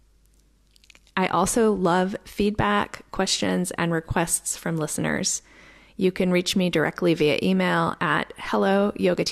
I also love feedback, questions, and requests from listeners. You can reach me directly via email at helloyogateacher